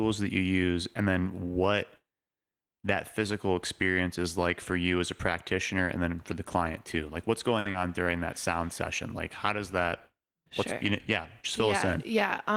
that you use and then what that physical experience is like for you as a practitioner and then for the client too? Like what's going on during that sound session? Like how does that Sure. You know, yeah, just fill yeah, us in. Yeah.